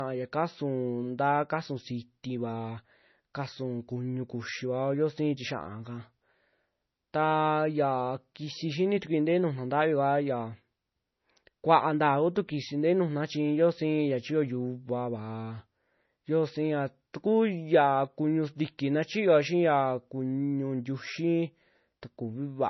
ya kasuu, ntaa kasu sitiiva kasuu kuñu kuxiao yo'o si'i tixii'a ka, ta yaa kisi'i xinitukui ntee nuju naa ntavi vua ya, kuaanta kutu kisi ntee nujuna chi yoo sii ya chiiyo yuvaava, yo'o siia tuku ya kuñu sintiki na xiyoa xi'i ya kuñu ntiuxii ta kuvi